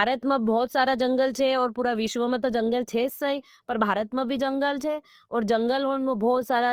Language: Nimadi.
भारत में बहुत सारा जंगल है और पुरा विश्व में तो जंगल है सभी, पर भारत में भी जंगल है। जंगल में बहुत सारा